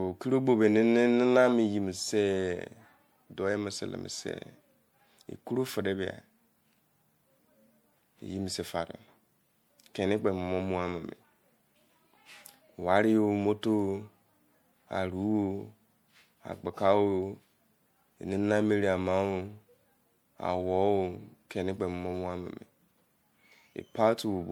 sei fa-ala ware, nioto, aru, agbuka oh, enana mena erema-eh awonh kene kpi wan, ma, pa-ri ke